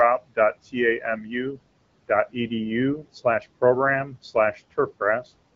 soilcrop.tamu.com edu slash program slash turfgrass.